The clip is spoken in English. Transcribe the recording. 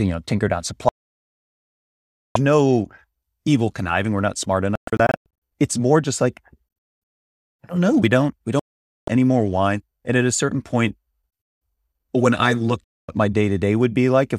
you know tinker down supply, no evil conniving. We're not smart enough for that. It's more just like, I don't know. We don't we don't any more wine. And at a certain point, when I look what my day to day would be like